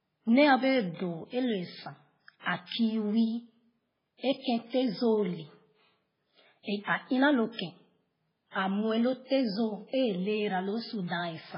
nee abee doo ẽlu san a kii wii e ke'n te'h zoo le e a ina lo ken a muɛ lo te'h zoo ee elera lu su daa asan